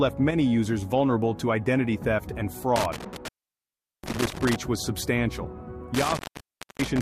left many users vulnerable to identity theft and fraud. breach was substantial.